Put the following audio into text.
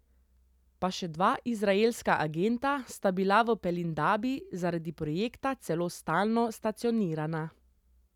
Pa še dva izraelska agenta sta bila v Pelindabi zaradi projekta celo stalno stacionirana.